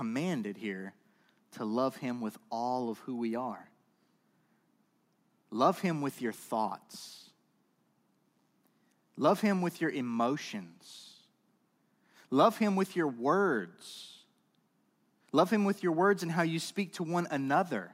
commanded here, to love Him with all of who we are Love him with your thoughts. Love him with your emotions. Love him with your words. Love him with your words and how you speak to one another.